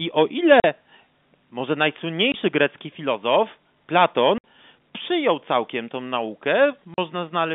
I o ile może najsłynniejszy grecki filozof, Platon, przyjął całkiem tą naukę, można znaleźć